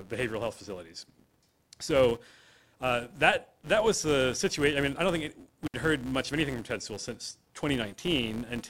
behavioral health facilities. So. Uh, that that was the situation. I mean, I don't think it, we'd heard much of anything from Ted Suhl since 2019